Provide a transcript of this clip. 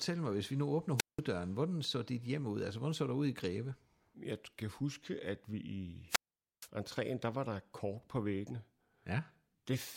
fortælle mig, hvis vi nu åbner hoveddøren, hvordan så dit hjem ud? Altså, hvordan så der ud i Greve? Jeg kan huske, at vi i entréen, der var der kort på væggene. Ja det